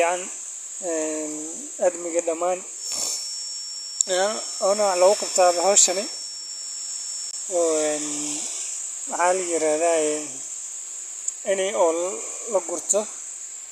meel dadku ku badan yihiin ama socodka lugeeya